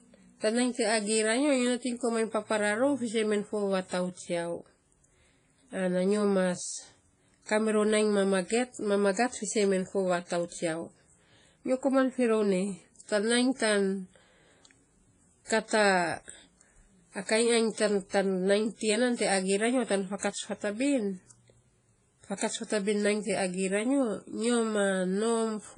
tan nainy te agiir a nyo, nating papara rou fiisen mem fo vatau tsiau. Ana nyo mas kamirou nainy mamaget, mamagat fiisen men fo vatau tsiau. Nyo koman firou nei tan nainy tan kat a kainy ainy tan tan nainy tiya nan te agiir a nyo, tan fakats fatabin, fakats fatabin tan nainy te agiir a nyo. Nyo ma nom